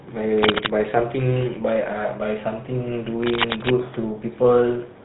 by by something by uh by something doing good to people